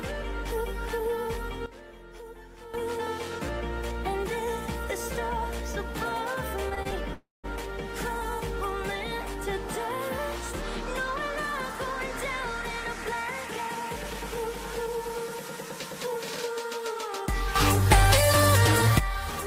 suppose